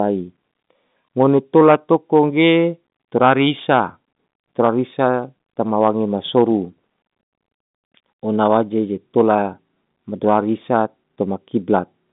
rai ngone tola toko enge torari isa torari isa toma wange ma soru ona waje je tola madorari isa toma kiblat